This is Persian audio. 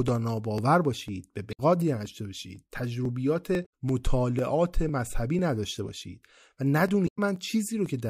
خدا ناباور باشید به اعتقادی نداشته باشید تجربیات مطالعات مذهبی نداشته باشید و ندونید من چیزی رو که